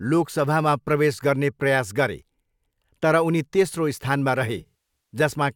लोकसभामा प्रवेश गर्ने प्रयास गरे तर उनी तेस्रो स्थानमा रहे, जसमा